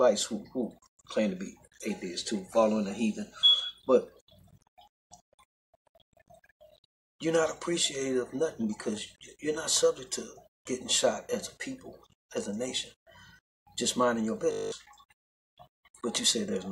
who, who claim to be atheists too, following the heathen. But you're not appreciated of nothing because you're not subject to getting shot as a people, as a nation, just minding your business. But you say there's